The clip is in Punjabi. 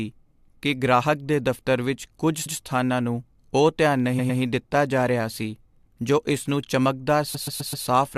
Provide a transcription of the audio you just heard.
ਕਿ ਗ੍ਰਾਹਕ ਦੇ ਦਫਤਰ ਵਿੱਚ ਕੁੱਝ ਸਥਾਨਾਂ ਨੂੰ ਉਹ ਧਿਆਨ ਨਹੀਂ ਦਿੱਤਾ ਜਾ ਰਿਹਾ ਸੀ ਜੋ ਇਸ ਨੂੰ ਚਮਕਦਾਰ ਸਾਫ਼